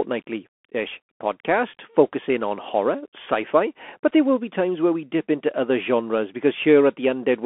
fortnightly ish podcast focusing on horror, sci fi, but there will be times where we dip into other genres because here at The Undead